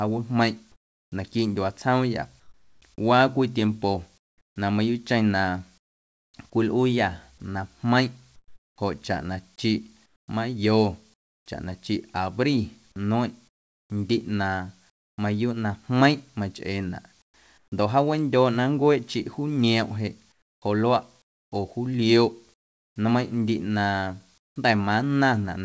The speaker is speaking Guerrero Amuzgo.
jaawijmeiⁿꞌ naquiiꞌ ndyuaa tsjoomyâ waa cwii tiempo na mayuuꞌcheⁿ na cwilꞌuuyâ na jmeiⁿꞌ joꞌ chaꞌ na chiꞌ mayo chaꞌ na chi abri nmeiⁿꞌ ndiꞌ na mayuuꞌ na jmeiⁿꞌ machꞌeenaꞌ ndoꞌ jaawindyooꞌ na nncueeꞌ chiꞌ juniomꞌ jeꞌ joꞌ luaꞌ oo julioꞌ nmeiⁿꞌ ndiꞌ na jnda̱ mannaⁿnaꞌ